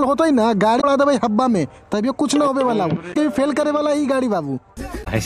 होता ही ना गाड़ी उड़ा दे भाई हब्बा में तब ये कुछ ना होवे वाला हो के भी फेल करे वाला ही गाड़ी बाबू भाई